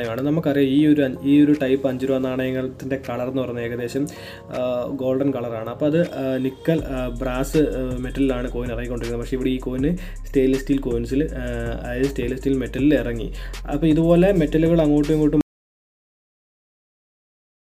നാണയമാണ് നമുക്കറിയാം ഈ ഒരു ഈ ഒരു ടൈപ്പ് അഞ്ച് രൂപ നാണയങ്ങളുടെ കളർ എന്ന് പറഞ്ഞാൽ ഏകദേശം ഗോൾഡൻ കളറാണ് അപ്പോൾ അത് നിക്കൽ ബ്രാസ് മെറ്റലിലാണ് കോയിൻ ഇറങ്ങിക്കൊണ്ടിരിക്കുന്നത് പക്ഷേ ഇവിടെ ഈ കോയിന് സ്റ്റെയിൻലെസ് സ്റ്റീൽ കോയിൻസിൽ അതായത് സ്റ്റെയിൻലെസ് സ്റ്റീൽ മെറ്റലിൽ ഇറങ്ങി അപ്പോൾ ഇതുപോലെ മെറ്റലുകൾ അങ്ങോട്ടും ഇങ്ങോട്ടും